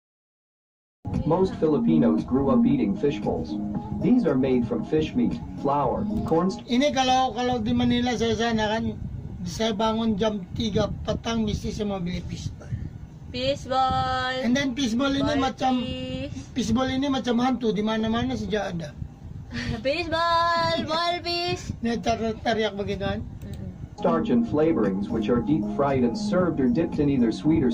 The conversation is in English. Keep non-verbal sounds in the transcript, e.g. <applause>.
Most Filipinos grew up eating fishball. These are made from fish meat, flour, cornstarch. Ini kalau-kalau di Manila saya saya bangun jam petang mesti semua beli Fishball. And then fishball ini macam fishball ini macam hantu di mana-mana saja ada. fishball, <laughs> ball fish. Ini tar teriak begituan. Starch and flavorings which are deep fried and served or dipped in either sweet or